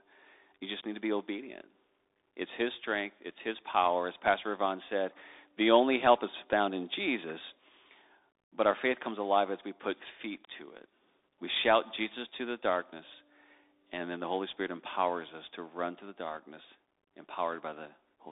you just need to be obedient. It's His strength, it's His power. As Pastor Ravon said, the only help is found in Jesus, but our faith comes alive as we put feet to it. We shout Jesus to the darkness, and then the Holy Spirit empowers us to run to the darkness, empowered by the Holy